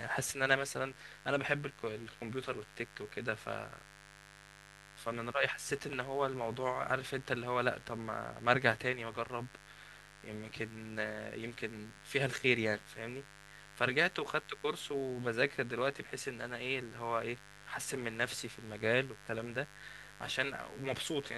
حاسس ان انا مثلا انا بحب الك- الكمبيوتر والتك وكده ف فمن رأيي حسيت ان هو الموضوع عارف انت اللي هو لا طب ما ما ارجع تاني واجرب يمكن آه، يمكن فيها الخير يعني فاهمني فرجعت وخدت كورس وبذاكر دلوقتي بحيث ان انا ايه اللي هو ايه احسن من نفسي في المجال والكلام ده عشان مبسوط يعني